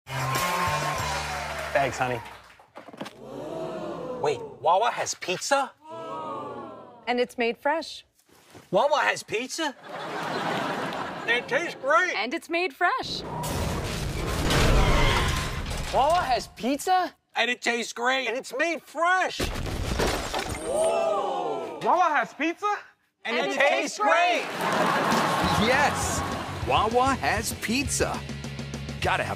Thanks, honey. Wait, Wawa has pizza? And it's made fresh. Wawa has pizza? it tastes great. And it's made fresh. Wawa has pizza? And it tastes great. And it's made fresh. Whoa. Wawa has pizza? And, and it, it, tastes, tastes great. great. Yes, Wawa has pizza. Gotta have